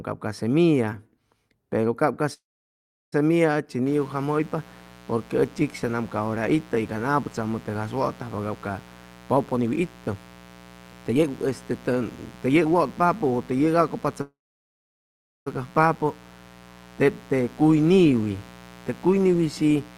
cap ca semilla pero cap ca semilla ʉchis ʉn niugjamʉjʉypa porque ʉ chikzaŋ ca hura itʉ y can aputzamʉ tʉgas wʉtajpa cap ca pʉpʉ niwi itʉ te yeg este tʉn yeg wʉtpapʉ u teg ʉcupachʉcpapʉ tep te cuy niwi te cuy niwi shi tazʉ yʉji yʉji